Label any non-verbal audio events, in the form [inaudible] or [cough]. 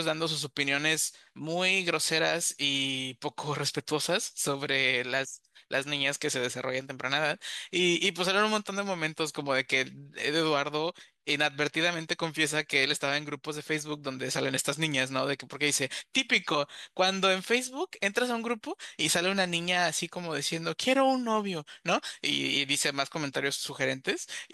dando sus opiniones muy groseras y poco [laughs] respetuosas sobre las, las niñas que se desarrollan temprana edad. Y, y pues eran un montón de momentos como de que Eduardo inadvertidamente confiesa que él estaba en grupos de Facebook donde salen estas niñas, ¿no? De que porque dice, típico, cuando en Facebook entras a un grupo y sale una niña así como diciendo, quiero un novio, ¿no? Y, y dice más comentarios sugerentes. [laughs]